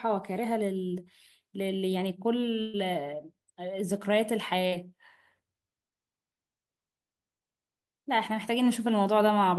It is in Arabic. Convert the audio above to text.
وكارهة لل... لل... يعني كل آه، ذكريات الحياة لا احنا محتاجين نشوف الموضوع ده مع